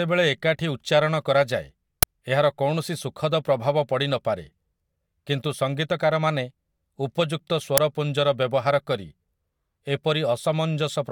ଯେତେବେଳେ ଏକାଠି ଉଚ୍ଚାରଣ କରାଯାଏ, ଏହାର କୌଣସି ସୁଖଦ ପ୍ରଭାବ ପଡ଼ିନପାରେ, କିନ୍ତୁ ସଙ୍ଗୀତକାରମାନେ ଉପଯୁକ୍ତ ସ୍ୱରପୁଞ୍ଜର ବ୍ୟବହାର କରି ଏପରି ଅସମଞ୍ଜସ